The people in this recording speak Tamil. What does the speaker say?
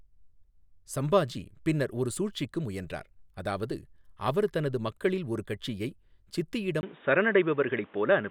சம்பாஜி பின்னர் ஒரு சூழ்ச்சிக்கு முயன்றார், அதாவது அவர் தனது மக்களில் ஒரு கட்சியை சித்தியிடம் சரணடைபவர்களைப் போல்